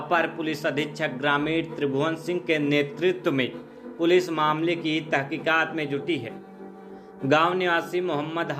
अपर police अधीक्षक ग्रामीण त्रिभुवन सिंह के नेतृत्व में पुलिस मामले की तहकीकात में जुटी है गांव निवासी मोहम्मद